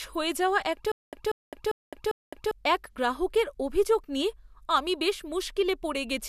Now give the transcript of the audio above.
হয়ে যাওয়া একটা এক গ্রাহকের অভিযোগ নিয়ে আমি বেশ মুশকিলে পড়ে গেছি।